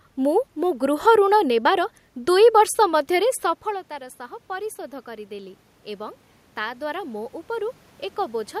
ମୁଁ ମୋ ଗୃହ ଋଣ ନେବାର ଦୁଇ ବର୍ଷ ମଧ୍ୟରେ ସଫଳତାର ସହ ପରିଶୋଧ କରିଦେଲି ଏବଂ ତା'ଦ୍ଵାରା ମୋ ଉପରୁ ଏକ ବୋଝ